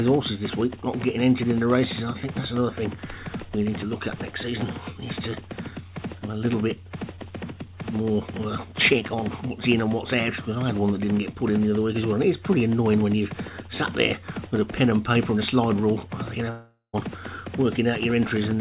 his horses this week, not getting entered in the races. I think that's another thing we need to look at next season is to have a little bit more uh, check on what's in and what's out because I had one that didn't get put in the other week as well and it's pretty annoying when you've sat there with a pen and paper and a slide rule oh, you know one working out your entries and